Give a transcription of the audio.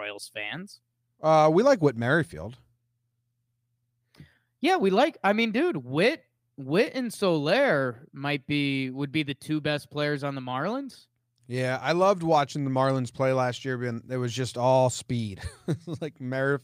Royals fans. Uh, we like Whit Merrifield. Yeah, we like. I mean, dude, Whit Whit and Soler might be would be the two best players on the Marlins. Yeah, I loved watching the Marlins play last year. it was just all speed, like Merrifield,